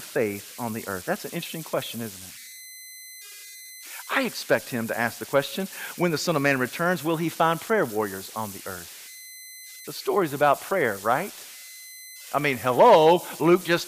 faith on the earth? That's an interesting question, isn't it? I expect him to ask the question When the Son of Man returns, will he find prayer warriors on the earth? The story's about prayer, right? I mean, hello, Luke just